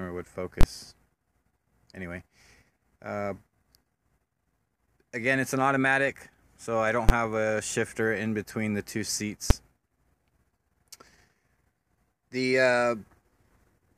would focus. Anyway. Uh, again, it's an automatic, so I don't have a shifter in between the two seats. The... Uh,